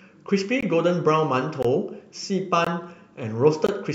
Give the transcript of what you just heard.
Crispy Golden Brown Mantou Xi Ban and Roasted Crispy